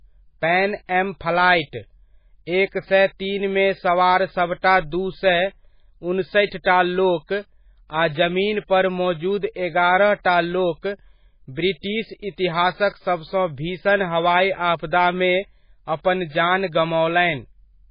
Pan Am flight, एक सए तीनमे सवार सभटा दू सए उनसठिटा लोक आ जमीन पर मोजुद एगारहटा लोक ब्रिटिश इतिहासक सभसँ भीषण हवाइ आपदामे अपन जान गमओलनि।